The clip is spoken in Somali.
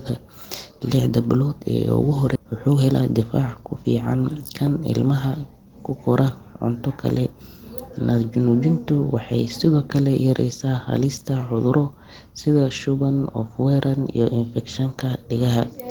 lixda bilood ee ugu horreysa wuxuu helaa difaac ka fiican kan ilmaha ku kora cunto kale. Naas-nuujintu waxay sidoo kale yareysaa halista cudurro sida shuban, oof-wareen, iyo infekshanka dhegaha.